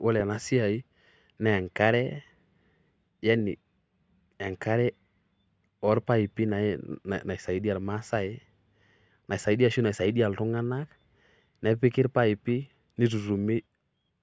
ore ena ena siai naa enkare yani enkare oo paipi nisaidia ilmaasai naisadia iltunganak nepiki ilpaipi, nitutumi